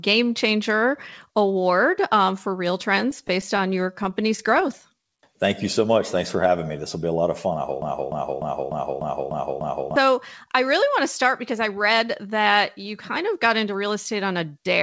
Game Changer Award um, for Real Trends based on your company's growth. Thank you so much. Thanks for having me. This will be a lot of fun, I hope. So I really want to start because I read that you kind of got into real estate on a dare.